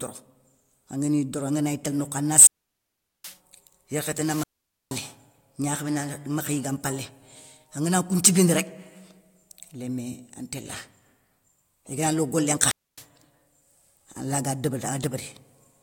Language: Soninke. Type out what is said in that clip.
doro, angani doro angana gni télé nokhou ana yarkhaté gnakhamé namakha yiga mpalé, angan koun nthiguindi rék, lémé an téla. Igana lo golé nkha, alaga débérini a débéri,